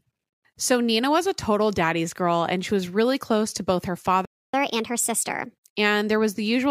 So, Nina was a total daddy's girl, and she was really close to both her father and her sister. And there was the usual